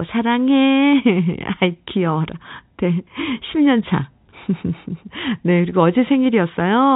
사랑해. 아이 귀여워라. 네. 10년 차. 네, 그리고 어제 생일이었어요.